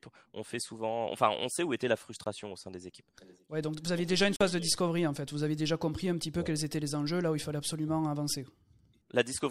on fait souvent, enfin, on sait où était la frustration au sein des équipes. Ouais, donc vous avez déjà une phase de discovery en fait. Vous avez déjà compris un petit peu quels étaient les enjeux là où il fallait absolument avancer. La discovery